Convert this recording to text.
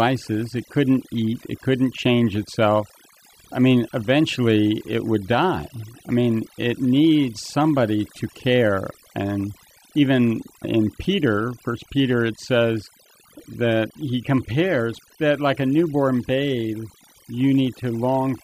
devices, it couldn't eat, it couldn't change itself, I mean, eventually it would die. I mean, it needs somebody to care. And even in Peter, First Peter, it says that he compares that like a newborn babe, you need to long